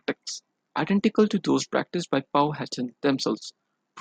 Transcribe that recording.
tactics, identical to those practiced by the Powhatan themselves,